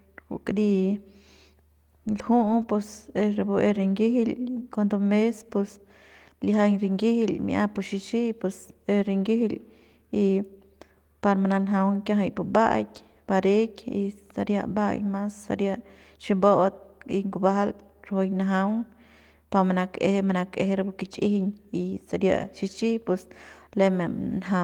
rapukari lju'u pus es rapu es rinyijil cuando mes pus lijiañ rinyijil mi'ia pu xixi pus es rinyijil y par mananjaung kiajay pu mba'aik bareik y saria mba'aik mas saria ximba'aut y ngubajal rajuik njaung pa manak'eje manak'eje rapu kich'ijiñ y saria xixi pus leme njaung